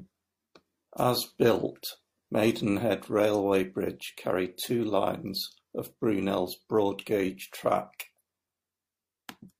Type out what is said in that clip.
As built, Maidenhead Railway Bridge carried two lines of Brunel's broad gauge track.